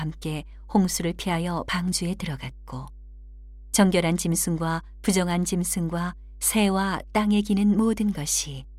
함께 홍수를 피하여 방주에 들어갔고 정결한 짐승과 부정한 짐승과 새와 땅에 기는 모든 것이